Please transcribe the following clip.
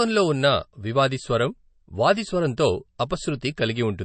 రాగంలో ఉన్న వివాది స్వరం, వాది స్వరంతో అపశృతి కలిగి ఉంటుంది.